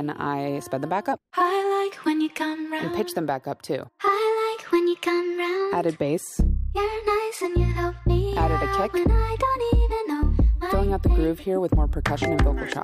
I sped them back up. I like when you come round. And pitched them back up too. I like when you come round. Added bass. You're nice and you help me. Added a kick. When I don't even know. Filling out the groove here with more percussion and vocal